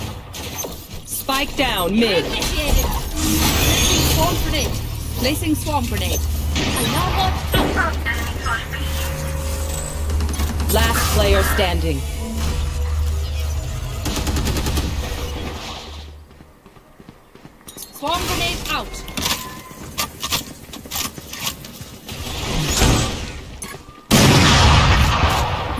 Spike down, mid. Placing swarm grenade. Placing swarm grenade. Last player standing. Swarm grenade out.